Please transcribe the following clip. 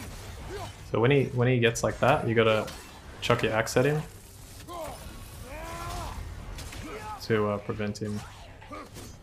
So when he when he gets like that, you gotta chuck your axe at him to uh, prevent him.